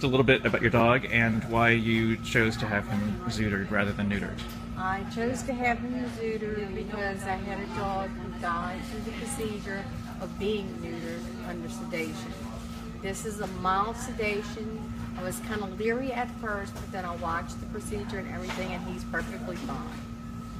a little bit about your dog and why you chose to have him zeutered rather than neutered. I chose to have him zeutered because I had a dog who died through the procedure of being neutered under sedation. This is a mild sedation. I was kind of leery at first, but then I watched the procedure and everything, and he's perfectly fine.